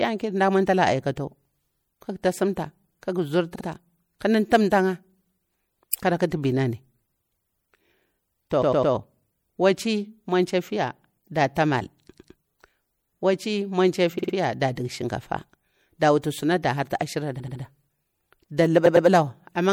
kinr mdah nmwatalaga aikatau, kagu tsimta kagu zurta kaɗu ntamta nkha kara ƙuti binani. Toh wachi nmachi fiya dah tah mal, walchi nmwachi afiya da duƙ shinkafa da wuti suna da harti ashirada da luɓlawa. Amah